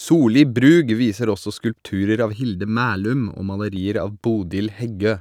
Soli Brug viser også skulpturer av Hilde Mæhlum og malerier av Bodil Heggø.